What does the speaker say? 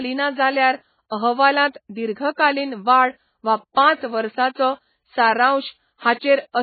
जाली ना जाल्यार अहवालांत दीर्घकालीन वाड वा पांच वर्सांचो सारांश हाचेर